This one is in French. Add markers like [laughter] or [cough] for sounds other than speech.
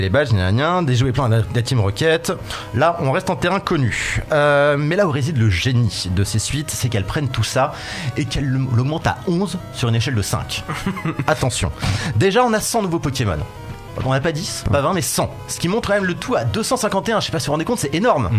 les badges, rien, rien, déjouer plein la Team Rocket. Là, on reste en terrain connu. Euh, mais là où réside le génie de ces suites, c'est qu'elles prennent tout ça et qu'elles l'augmentent à 11 sur une échelle de 5. [laughs] Attention. Déjà, on a 100 nouveaux Pokémon on n'a pas 10, pas 20, mais 100. Ce qui montre quand même le tout à 251. Je sais pas si vous vous rendez compte, c'est énorme. Mhm.